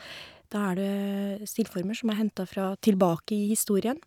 Da er det stilformer som er henta fra tilbake i historien.